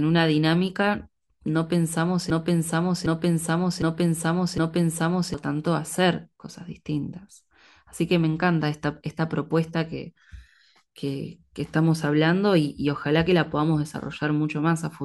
una dinámica, no pensamos lo tanto hacer cosas distintas. Así que me encanta esta, esta propuesta que, que- que estamos hablando y, y ojalá que la podamos desarrollar mucho más a